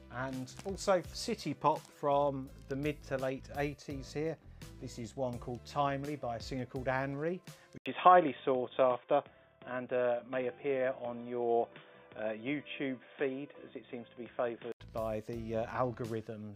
And also city pop from the mid to late 80s here. This is one called Timely by a singer called Anri, which is highly sought after and uh, may appear on your uh, YouTube feed as it seems to be favoured by the uh, algorithms.